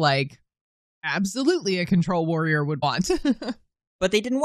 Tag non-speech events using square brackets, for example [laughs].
like absolutely a Control Warrior would want. [laughs] but they didn't